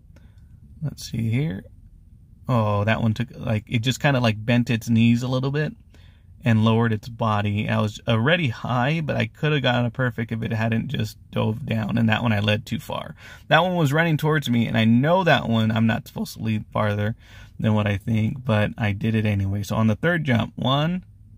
Let's see here. Oh, that one took like it just kind of like bent its knees a little bit and lowered its body. I was already high, but I could have gotten a perfect if it hadn't just dove down. And that one I led too far. That one was running towards me, and I know that one I'm not supposed to lead farther than what I think, but I did it anyway. So on the third jump, one,